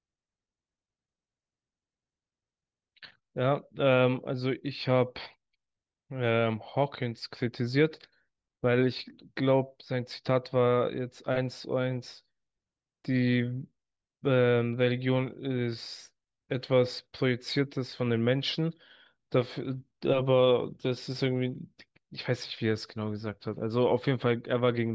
Ja, ähm, also ich habe ähm, Hawkins kritisiert, weil ich glaube, sein Zitat war jetzt eins zu eins, die ähm, Religion ist etwas Projiziertes von den Menschen, dafür, aber das ist irgendwie, ich weiß nicht, wie er es genau gesagt hat. Also auf jeden Fall, er war gegen